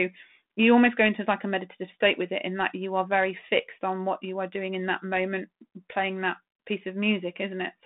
you almost go into like a meditative state with it in that you are very fixed on what you are doing in that moment playing that piece of music isn't it so